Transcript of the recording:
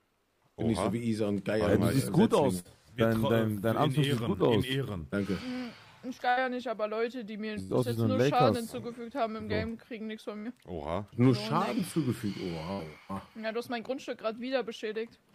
Bin Oha. nicht so wie Isa und Geier. Ja, du siehst gut aus. Dein, dein, dein Anzug sieht gut aus. In Ehren. Danke. Hm, ich geier nicht, aber Leute, die mir bis jetzt nur Lakers. Schaden hinzugefügt haben im Game, kriegen nichts von mir. Oha. Nur so Schaden zugefügt? Oha, ah. Ja, du hast mein Grundstück gerade wieder beschädigt.